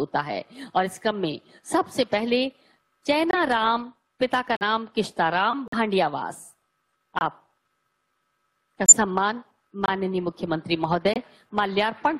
होता है और इस क्रम में सबसे पहले चैना राम पिता का नाम किश्ताराम भांडियावास आप का सम्मान माननीय मुख्यमंत्री महोदय माल्यार्पण